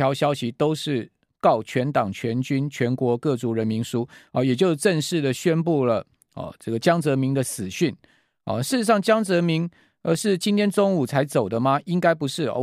条消息都是告全党全军全国各族人民书啊，也就是正式的宣布了哦这个江泽民的死讯啊。事实上，江泽民。而是今天中午才走的吗？应该不是，我